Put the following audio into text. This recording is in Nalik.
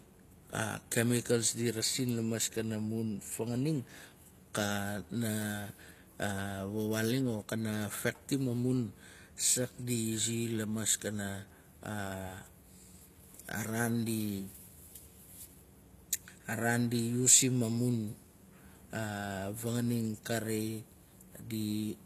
kemikals di rasin lamaskanamun fanganing kari.